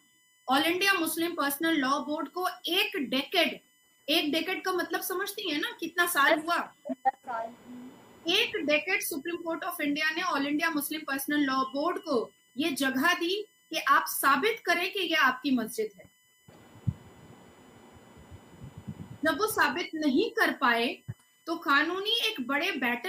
all India Muslim personal law board को एक decade एक डेकेड का मतलब समझती है ना कितना साल हुआ एक decade supreme court of India ने all India Muslim personal law board को ये जगह दी कि आप साबित करें कि यह आपकी मस्जिद है जब वो साबित नहीं कर पाए तो कानूनी एक बड़े बैटल